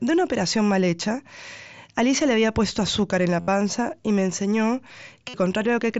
una operación mal hecha, Alicia le había puesto azúcar en la panza y me enseñó que, contrario a lo que